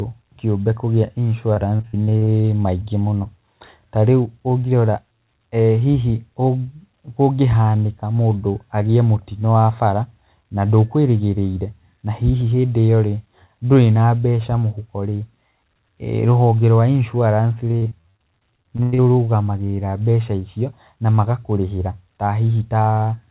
kĩũmbe kũgĩa insurance nĩ maingĩ mũno. Ta rĩu ũngĩrora hihi kũngĩhanĩka mũndũ agĩe mũtino wa bara, na ndũkũĩrĩgĩrĩire, na hihi hĩndĩ ĩyo-rĩ, ndũrĩ na mbeca mũhuko-rĩ, rũhonge rwa insurance -rĩ nĩrũrũgamagĩrĩra mbeca icio na magakũrĩhĩra ta hihi ta